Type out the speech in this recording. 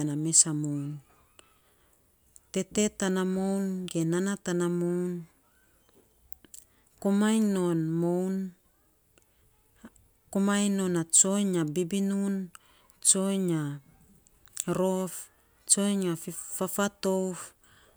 tana mes a moun tete tana moun ge nanaa tana moun komainy non moun komainy non na tsoiny a bibinun tsoiny a rof, tsoiny a fafatouf